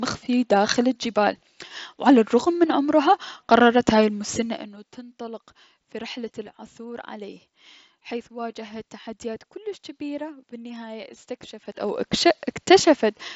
مخفي داخل الجبال و على الرغم من عمرها، قررت هاي المسنة انو تنطلق فرحلة العثور عليه حيث واجهت تحديات كلش جبيرة بالنهاية استكشفت او اكتشفت